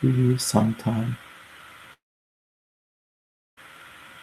to you sometime.